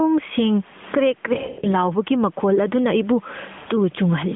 ꯊꯣꯡꯁꯤꯡ ꯀ꯭ꯔꯦꯛ ꯀ꯭ꯔꯦꯛ ꯂꯥꯎꯕꯒꯤ ꯃꯈꯣꯜ ꯑꯗꯨꯅ ꯑꯩꯕꯨ ꯇꯨ ꯆꯨꯡꯍꯜꯂꯤ꯫